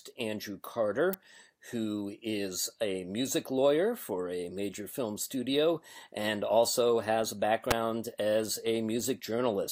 Andrew Carter, who is a music lawyer for a major film studio and also has a background as a music journalist.